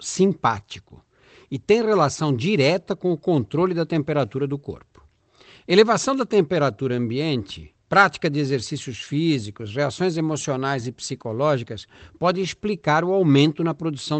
simpático e tem relação direta com o controle da temperatura do corpo. Elevação da temperatura ambiente, prática de exercícios físicos, reações emocionais e psicológicas podem explicar o aumento na produção